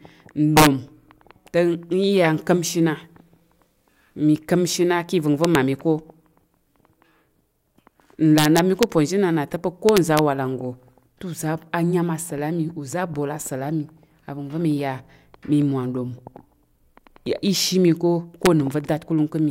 nɗom te n i ya nkamshi na mi kamshi na ka̱ avəngva̱ ma mi ko nlà nnap mi ka̱ pa̱ zhi na to pa̱ konze awalang to uza̱ anyan asa̱l a mi uza̱ bol asa̱l ami avəngva̱ mi ya mi mwa nɗom ya ishi mi ko ko nəm va̱ datkulung ka mi.